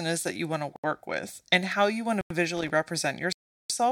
is that you want to work with and how you want to visually represent yourself